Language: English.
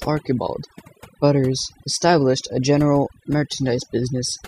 Archibald Buttars, established a general merchandise business